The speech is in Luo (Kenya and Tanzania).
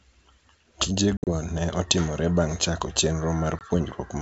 Tijego ne otimore bang' chako chenro mar puonjruok